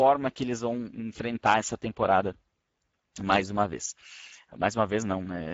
forma que eles vão enfrentar essa temporada mais uma vez. Mais uma vez não, né?